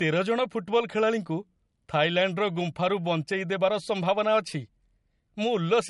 ୧୩ ଜଣ ଫୁଟବଲ୍ ଖେଳାଳିଙ୍କୁ ଥାଇଲାଣ୍ଡର ଗୁମ୍ଫାରୁ ବଞ୍ଚାଇଦେବାର ସମ୍ଭାବନା ଅଛି, ମୁଁ ଉଲ୍ଲସିତ